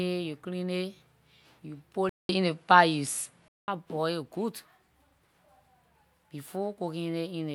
it, you clean it, you put it in the pot, you parboil it good, before putting it in